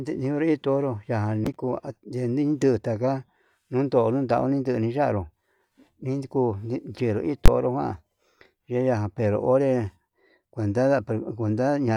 nikunre toro yani ko'o yaninduta ka'a, nundu nunauni teni yanró ninchi kuu ninkunru ituu onroján, yeyan pero onré kuenta kuenta ñani